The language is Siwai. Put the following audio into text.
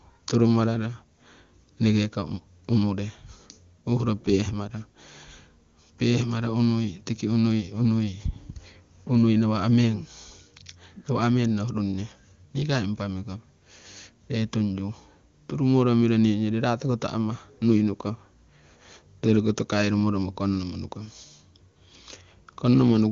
turumararo eneke ko umure, uhuro peh marong pehmaro unui tiki unui unui nawa' meng nohurunne nikai impa mikong ree tungyu turumoro miroo nii ongyori rato koto amah nui nukong ongyori koto kairu moromo kongnomo nukong. Kongnomo nuku